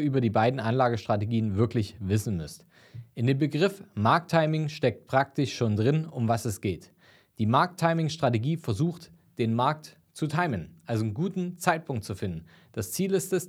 über die beiden Anlagestrategien wirklich wissen müsst. In dem Begriff Markttiming steckt praktisch schon drin, um was es geht. Die Markttiming-Strategie versucht, den Markt zu timen, also einen guten Zeitpunkt zu finden. Das Ziel ist es,